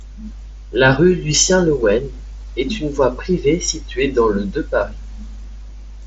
La rue Lucien-Leuwen est une voie privée située dans le de Paris.